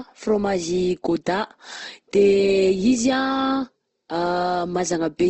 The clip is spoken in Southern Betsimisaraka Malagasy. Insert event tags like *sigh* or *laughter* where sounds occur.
frômazy gouda, de izy anh *hesitation* mazagna be